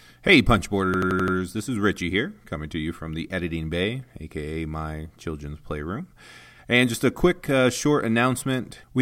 Hey, Punch this is Richie here, coming to you from the Editing Bay, aka my children's playroom. And just a quick, uh, short announcement. We